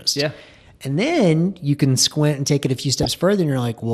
Yeah. And then you can squint and take it a few steps further and you're like,